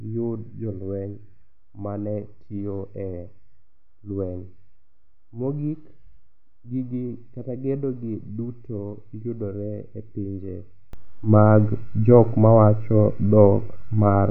yud jolueny mane tiyo e lueny. Mogik, gigi kata gedoni yudore e pinje mag jok mawacho dhok mar